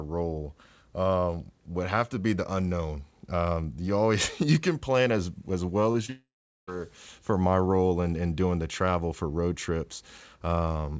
role? um, would have to be the unknown. Um, you always you can plan as as well as you for for my role in, in doing the travel for road trips, um,